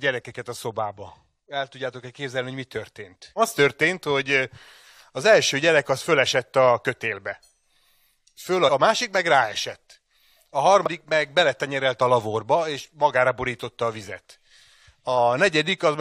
gyerekeket a szobába. El tudjátok-e képzelni, hogy mi történt? Az történt, hogy az első gyerek az fölesett a kötélbe. Föl a másik meg ráesett. A harmadik meg beletenyerelt a lavorba, és magára borította a vizet. A negyedik az